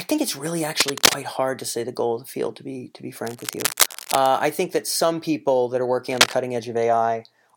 think it's really actually quite hard to say the goal of the field. To be to be frank with you, uh, I think that some people that are working on the cutting edge of AI